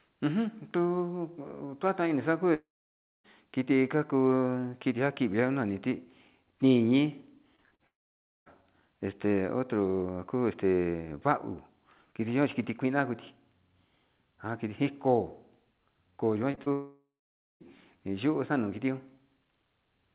Uju tuu tuata ini xakuu kiti kaku kiti njan kitian na'a njiti niñii, este otro kuu este va'u kiti yo'o kiti kuina kuti njan njiti kiko, koyo nje kuna njuan kaxhiton.